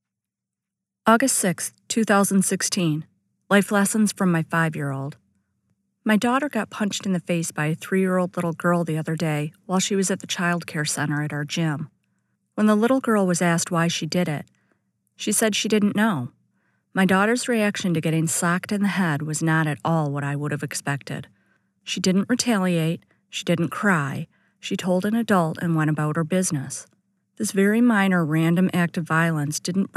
August 6, 2016. Life lessons from my five year old. My daughter got punched in the face by a three year old little girl the other day while she was at the child care center at our gym. When the little girl was asked why she did it, she said she didn't know. My daughter's reaction to getting socked in the head was not at all what I would have expected. She didn't retaliate, she didn't cry, she told an adult and went about her business. This very minor random act of violence didn't